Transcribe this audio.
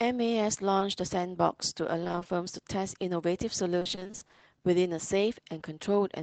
M A S launched the sandbox to allow firms to test innovative solutions within a safe and controlled